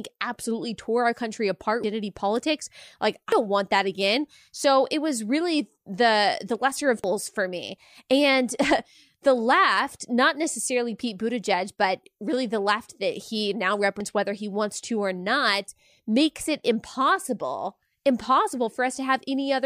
absolutely tore our country apart identity politics. Like I don't want that again. So it was really the the lesser of evils for me. And the left, not necessarily Pete Buttigieg, but really the left that he now represents whether he wants to or not, makes it impossible impossible for us to have any other